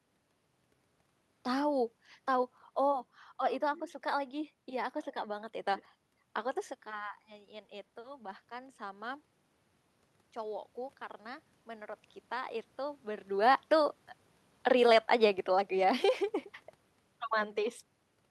Tahu, tahu. Oh, oh itu aku suka lagi. Iya, aku suka banget itu. Aku tuh suka nyanyiin itu bahkan sama cowokku karena menurut kita itu berdua tuh relate aja gitu lagu ya. Romantis.